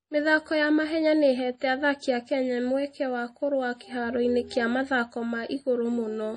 mĩthako ya mahenya nĩ ĩheete athaki a Kenya mweke wa kũrũa kĩharo-inĩ kĩa mathako ma igũrũ mũno.